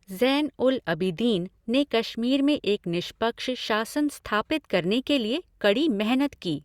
ज़ैन उल अबिदीन ने कश्मीर में एक निष्पक्ष शासन स्थापित करने के लिए कड़ी मेहनत की।